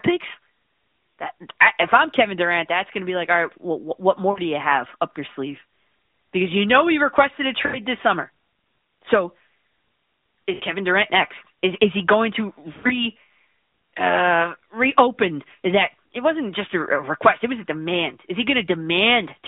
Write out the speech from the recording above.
picks. That if I'm Kevin Durant, that's going to be like, all right, well, what more do you have up your sleeve? because you know he requested a trade this summer. So is Kevin Durant next? Is is he going to re uh, reopen that? It wasn't just a request; it was a demand. Is he going to demand to